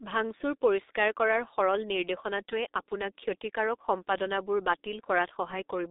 ভাংচুৰ পৰিষ্কাৰ কৰাৰ সৰল নিৰ্দেশনাটোৱে আপোনাক ক্ষতিকাৰক সম্পাদনাবোৰ বাতিল কৰাত সহায় কৰিব